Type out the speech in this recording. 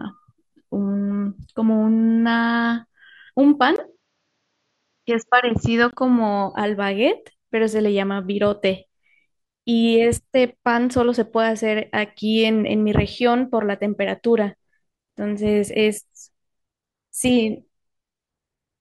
un, como una, un pan que es parecido como al baguette, pero se le llama virote. Y este pan solo se puede hacer aquí en, en mi región por la temperatura. Entonces es, sí,